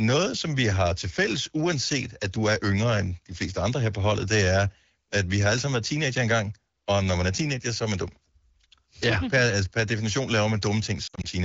noget, som vi har til fælles, uanset at du er yngre end de fleste andre her på holdet, det er, at vi har alle sammen været teenager engang, og når man er teenager, så er man dum. Ja. Per, altså, per definition laver man dumme ting som